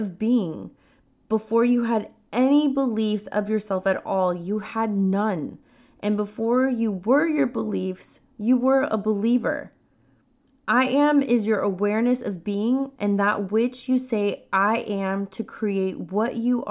of being. Before you had any beliefs of yourself at all, you had none. And before you were your beliefs, you were a believer. I am is your awareness of being and that which you say I am to create what you